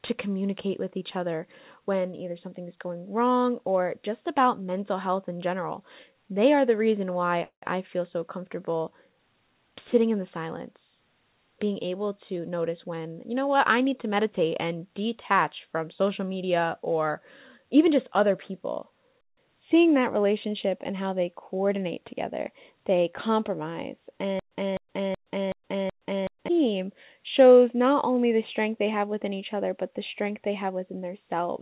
to communicate with each other when either something is going wrong or just about mental health in general. They are the reason why I feel so comfortable sitting in the silence, being able to notice when, you know what, I need to meditate and detach from social media or even just other people seeing that relationship and how they coordinate together, they compromise, and team shows not only the strength they have within each other, but the strength they have within themselves